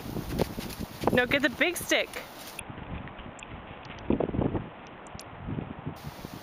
No, get the big stick.